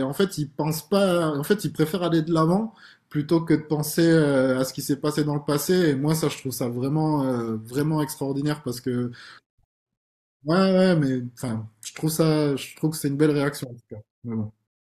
en fait, ils pensent pas, en fait, ils préfèrent aller de l'avant plutôt que de penser euh, à ce qui s'est passé dans le passé. Et moi, ça, je trouve ça vraiment, euh, vraiment extraordinaire parce que, ouais, ouais, mais enfin, je trouve ça, je trouve que c'est une belle réaction en tout cas. Mais bon.